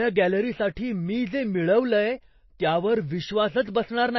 गॅलरीसाठी मी जे मिळवलंय त्यावर विश्वासच बसणार